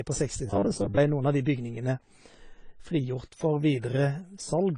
på sekstitallet så blei noen av de bygningene frigjort for videresalg.